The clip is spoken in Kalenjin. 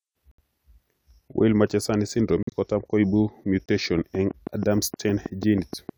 Weill Marchesani syndrome kotam koibu mutations eng' ADAMTS10 genit